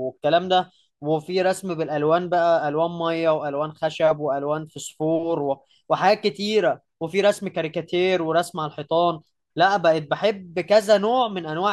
والكلام ده وفي رسم بالالوان بقى الوان ميه والوان خشب والوان فسفور و... وحاجات كتيره وفي رسم كاريكاتير ورسم على الحيطان لا بقيت بحب كذا نوع من انواع